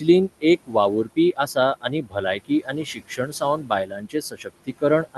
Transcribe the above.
एक वावुरपीय आसा आनी भलायकी आनी शिक्षण सावन बायलांचें सशक्तीकरण